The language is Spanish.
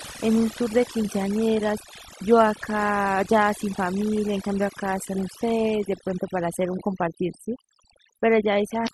en un tour de quinceañeras, yo acá ya sin familia, en cambio acá están ustedes, de pronto para hacer un compartir, ¿sí? pero ella dice, ay,